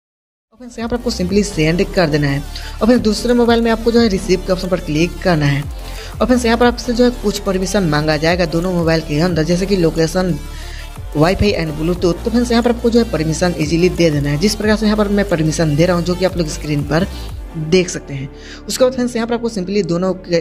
है और फ्रेंड्स यहाँ पर आपको सिंपली सेंड कर देना है और फिर दूसरे मोबाइल में आपको जो है रिसीव के ऑप्शन पर क्लिक करना है और फ्रेंड्स यहाँ पर आपसे जो है कुछ परमिशन मांगा जाएगा दोनों मोबाइल के अंदर जैसे कि लोकेशन वाईफाई एंड ब्लूटूथ तो फ्रेंड्स यहाँ पर आपको जो है परमिशन इजीली दे देना है जिस प्रकार से यहाँ पर मैं परमिशन दे रहा हूँ जो कि आप लोग स्क्रीन पर देख सकते हैं उसके बाद फ्रेंड्स यहाँ पर आपको सिंपली दोनों के